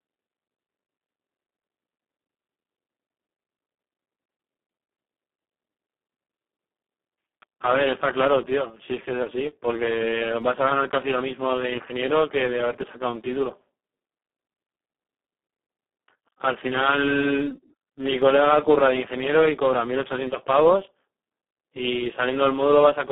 A ver, está claro, tío, si es que es así, porque vas a ganar casi lo mismo de ingeniero que de haberte sacado un título. Al final, mi colega curra de ingeniero y cobra 1.800 pavos y saliendo del módulo vas a